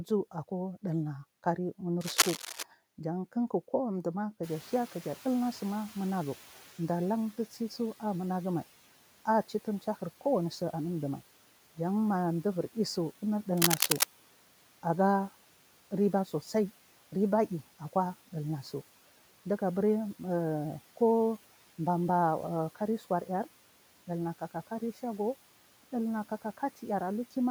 har suku jan kunfu ci so gu ci hiyu elu kam ciyi munagu cicitir ca ihir so ummr clulasu cigar riba sosao ribayi akwa dugu abari kobaba kari usukar yar cluk